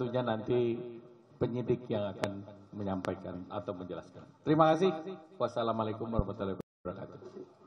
tentunya nanti penyidik yang akan menyampaikan atau menjelaskan. Terima kasih. Wassalamualaikum warahmatullahi wabarakatuh.